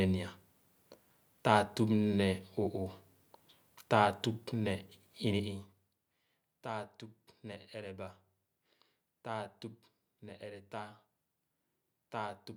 nyi-a, taa tüp ne o'ooh, taa tüp ne ini-ii, taa tüp ne eraba, taa tüp ne eretaa, taa tüp